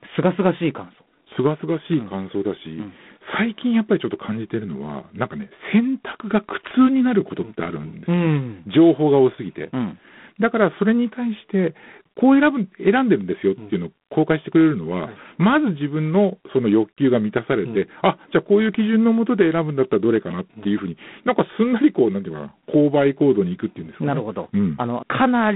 清々しい感想すがすがしい感想だし、うん、最近やっぱりちょっと感じてるのはなんかね選択が苦痛になることってあるんですね、うん、情報が多すぎて、うん、だからそれに対してこう選ぶ選んでるんですよっていうのを公開してくれるのは、はい、まず自分のその欲求が満たされて、うん、あじゃあこういう基準のもとで選ぶんだったらどれかなっていうふうに、なんかすんなりこうなんていうかな購買行動に行くっていうんですか、ね、なるほど、あのかな